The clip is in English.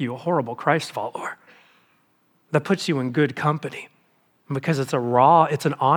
you a horrible Christ follower. That puts you in good company because it's a raw, it's an